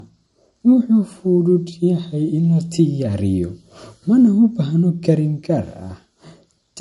waxy fuuthutahay ini ladiyariyoh mana ubahano Karin kaar aah